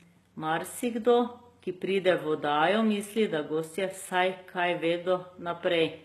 Marsikdo, ki pride v oddajo, misli, da gostje vsaj kaj vedo vnaprej.